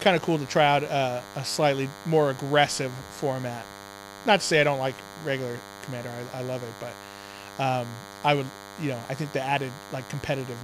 kind of cool to try out uh, a slightly more aggressive format. Not to say I don't like regular Commander, I, I love it, but um, I would you know I think the added like competitiveness